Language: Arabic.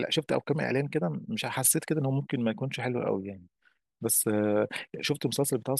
شفت او كام اعلان كده مش حسيت كده انه ممكن ما يكونش حلو قوي يعني بس آه، شفت المسلسل بتاع